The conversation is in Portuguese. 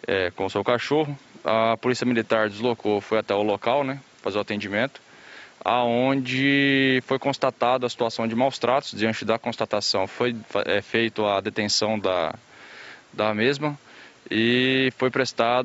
é, com o seu cachorro. A polícia militar deslocou, foi até o local né, fazer o atendimento, aonde foi constatada a situação de maus tratos. Diante da constatação foi é, feito a detenção da, da mesma e foi prestado